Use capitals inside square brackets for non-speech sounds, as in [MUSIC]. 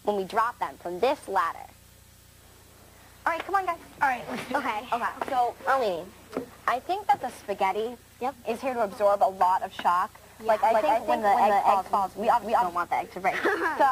when we drop them from this ladder. All right, come on, guys. All right, let's do okay, it. Okay, so, Aline, I think that the spaghetti yep. is here to absorb a lot of shock like, I think when the egg falls, we, we obviously don't want the egg to break. [LAUGHS] so yeah.